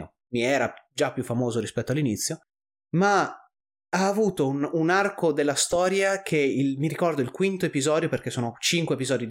mi era già più famoso rispetto all'inizio, ma ha avuto un, un arco della storia che il, mi ricordo il quinto episodio, perché sono cinque episodi